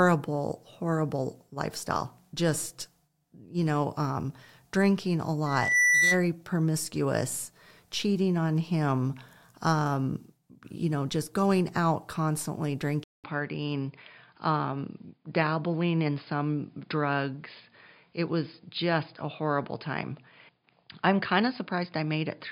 horrible, horrible lifestyle. Just, you know, um, drinking a lot, very promiscuous, cheating on him, um, you know, just going out constantly, drinking, partying, um, dabbling in some drugs. It was just a horrible time. I'm kind of surprised I made it through